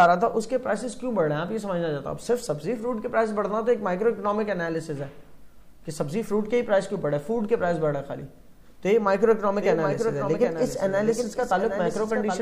रहा था उसके प्राइसेस क्यों बढ़ रहे हैं आप ये समझना चाहता हूं सिर्फ सब्जी फ्रूट के प्राइस बढ़ना तो एक माइक्रो इकोनॉमिक एनालिसिस है कि सब्जी फ्रूट के ही प्राइस क्यों बढ़ा है फूड के प्राइस बढ़ा है खाली तो ये माइक्रो इकोनॉमिक एनालिसिस है लेकिन इस एनालिसिस का ताल्लुक माइक्रो कंडीशन